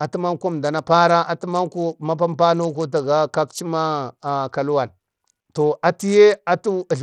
atu manko mapompono kotu manko ma kakci ma a kalwan, to atuye atu